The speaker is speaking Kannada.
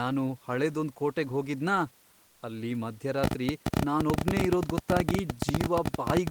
ನಾನು ಹಳೇದೊಂದ್ ಕೋಟೆಗ್ ಹೋಗಿದ್ನಾ, ಅಲ್ಲಿ ಮಧ್ಯರಾತ್ರಿ ನಾನೊಬ್ನೇ ಇರೋದ್ ಗೊತ್ತಾಗಿ ಜೀವ ಬಾಯಿಗ್ಬಂದಿತ್ತು.